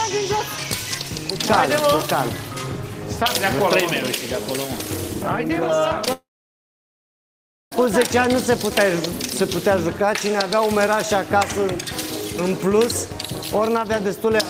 trag în jos. Cu calm, cu calm lăsat de acolo. Nu meu și de acolo, Haide, mă! acum 10 ani nu se putea, se putea juca. Cine avea umerașe acasă în plus, ori n-avea destule